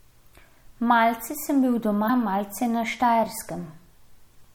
Malce sem bil doma, malce na Štajerskem.